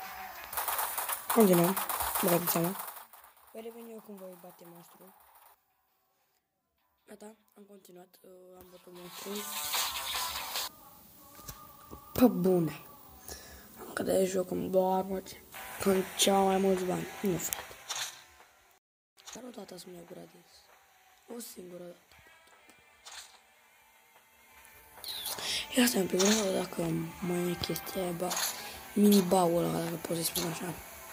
Continuăm. Băgați seama. Voi reveni eu cum voi bate monstru. Gata, am continuat. Uh, am bătut monstru. Pă bune. Am cădat de joc în două armăci. Când cea mai mulți bani. Nu fac. Dar o dată să-mi iau gratis. O singură dată. Ia să-mi pe urmă dacă mai e chestia aia, ba, mini baul ăla, dacă pot să spun așa.